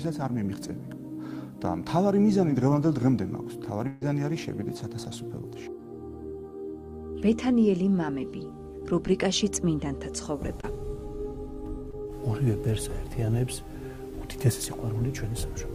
არ მიმიღწევია. და მთავარი მიზანი დღევანდელ დღემდე მაქვს. მთავარი მიზანი არის შევიდე სათასასუფეველოში. ბეთანიელი მამები რუბრიკაში წმინდანთა ცხოვრება. ორივე პერსა ერთიანებს ეს სიყვარული ჩვენი სამშობლოს.